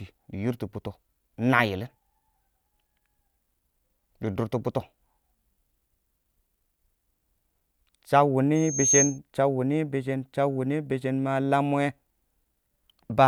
dɪ yirtʊ bʊtɔ ingna yɪlɪn dɪ dʊrtɔ bʊtɔ shab wini bɪshɪn shab wini bɪshɪn shab wini bɪshɪn ma lamwe